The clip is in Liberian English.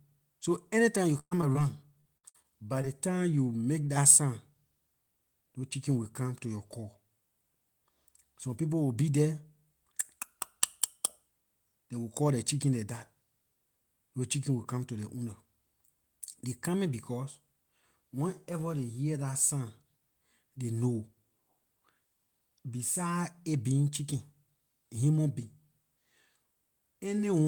So anytime you come around, by ley time you make dah sound, those chicken will come to yor call. Some people will be there, dey will call the chicken like dat, those chicken will come to ley ownlor. They coming because whenever they hear dah sound, they know. Besides it being chicken, human being, anyone